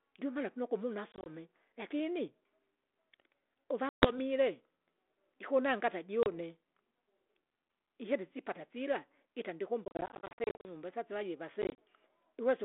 Ndiomaana tunoku umunu asome, lakini, uvasomile, ikunanga ata june, ihera isipata sila, ita ndikumbukira avasee kunyumba, syasivavie vasee iwesa